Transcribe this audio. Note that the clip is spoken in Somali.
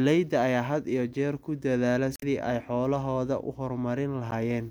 Beeralayda ayaa had iyo jeer ku dadaala sidii ay xoolahooda u horumarin lahaayeen.